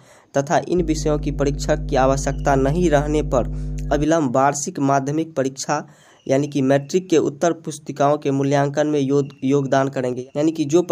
तथा इन विषयों की परीक्षा की आवश्यकता नहीं रहने पर अविलंब वार्षिक माध्यमिक परीक्षा यानी कि मैट्रिक के उत्तर पुस्तिकाओं के मूल्यांकन में यो, योगदान करेंगे यानी कि जो